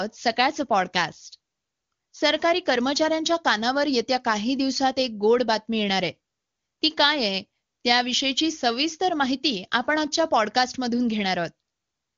सकाळचं पॉडकास्ट सरकारी कर्मचाऱ्यांच्या कानावर येत्या काही दिवसात एक गोड बातमी येणार आहे ती काय आहे त्याविषयीची सविस्तर माहिती आपण आजच्या पॉडकास्टमधून घेणार आहोत